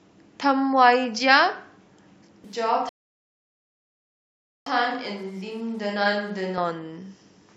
Tam Wai Jia Joel Tan and Lim Denan Denon